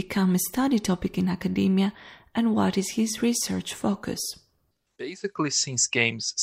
become a study topic in academia and what is his research focus? Basically, since games